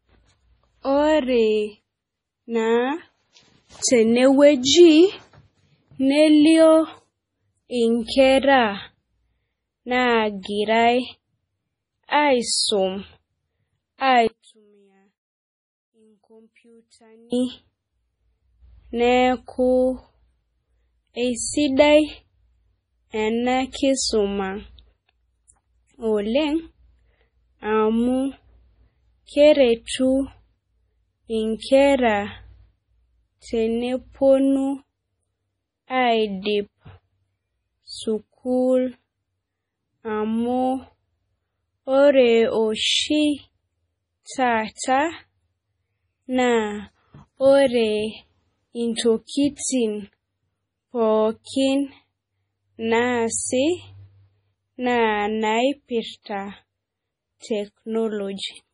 Ore naa tenewueji nelio inkera nagirai aisum aitumiabinkomputani neaku esidai enakisuma oleng amu keretu inkera teneponu aidip sukul amu ore oshi taata naa ore intokitin pooki anaasi na naipirta